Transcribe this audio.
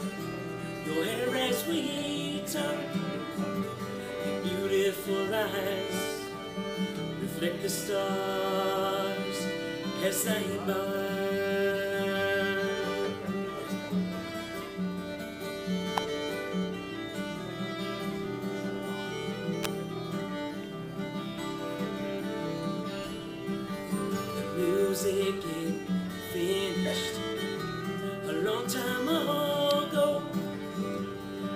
as we your beautiful eyes reflect the stars as they burn. The music it finished a long time ago